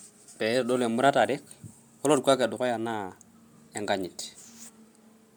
naaitodolu emuratare, koree orkwaak Le dukuya naa enkanyit.